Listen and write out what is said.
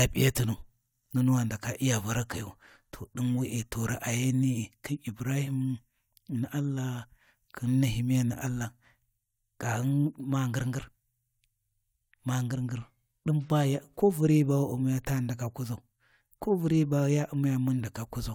To din we’e to raayani’i khin Ibrahim Na’Allah khin Nehemiah Na’Allah, kaghun ma ngir ngir ma ngir ngir ɗin ba yan ko Vunoyi ba wu umiya tani ndaka kuʒau, ko Vuriyi ba ya Umiya mun ghi ndaka kuʒau